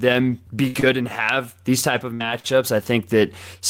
them be good and have these type of matchups. I think that